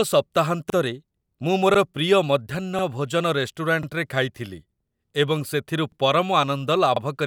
ସପ୍ତାହାନ୍ତରେ ମୁଁ ମୋର ପ୍ରିୟ ମଧ୍ୟାହ୍ନ ଭୋଜନ ରେଷ୍ଟୁରାଣ୍ଟରେ ଖାଇଥିଲି, ଏବଂ ସେଥିରୁ ପରମ ଆନନ୍ଦ ଲାଭ